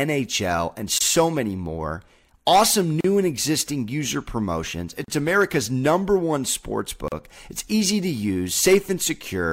NHL, and so many more. Awesome new and existing user promotions. It's America's number one sports book. It's easy to use, safe and secure.